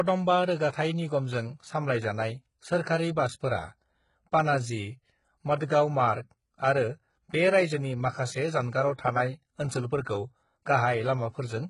"कदम्बा रोगाथाइ निगमजों सामलायजानाय सोरखारि बासफोरा, पाणाजी-मडगांव मार्ग आरो बे रायजोनि माखासे जानगाराव थानाय ओनसोलफोरखौ गाहाय लामाफोरजों